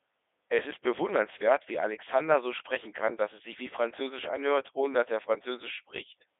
Es ist bewundernswert, wie Alexander so sprechen kann, dass es sich wie französisch anhört, ohne dass er französisch spricht.